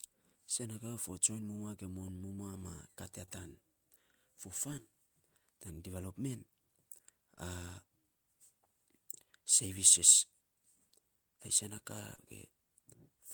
Sen na ka, fo tsoiny mumua ge moun mumua ma kat ya tan fo fan, tan developmen sevises, a sen na ka ge